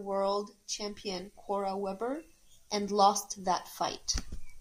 world champion Cora Webber, and lost that fight.